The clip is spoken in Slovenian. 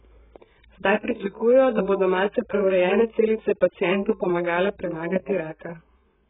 Zdaj pričakujejo, da bodo malce preurejene celice pacientu pomagale premagati raka.